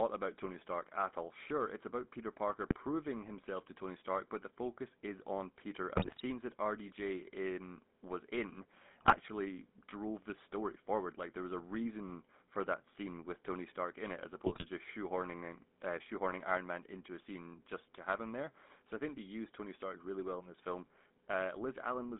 about tony stark at all sure it's about peter parker proving himself to tony stark but the focus is on peter and the scenes that rdj in, um, was in actually drove the story forward like there was a reason for that scene with tony stark in it as opposed to just shoehorning uh, shoehorning iron man into a scene just to have him there so i think they used tony stark really well in this film uh, Liz Allan was